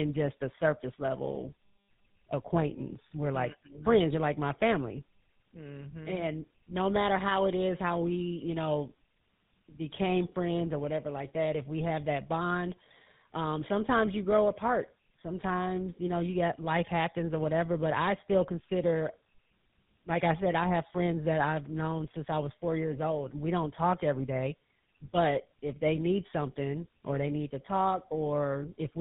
than just a surface level acquaintance. We're like mm-hmm. friends. You're like my family. Mm-hmm. And no matter how it is, how we, you know, became friends or whatever like that, if we have that bond, um, sometimes you grow apart. Sometimes, you know, you get life happens or whatever, but I still consider like I said, I have friends that I've known since I was four years old. We don't talk every day, but if they need something or they need to talk, or if